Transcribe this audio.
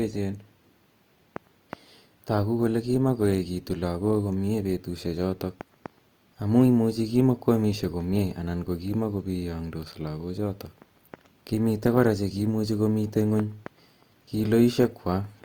mengechen, tagu kole ki makoekitu lagook komye petushechotok, amu imuchi kimakoamishei komye anan ko kimkopiyang'dos lakochotok. Kimitei kora che kiimuchi komitei ng'uny kiloishekwak,